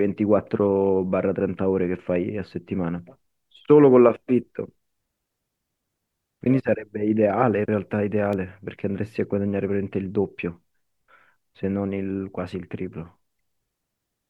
24-30 ore che fai a settimana, solo con l'affitto. Quindi sarebbe ideale, in realtà ideale, perché andresti a guadagnare praticamente il doppio, se non il- quasi il triplo.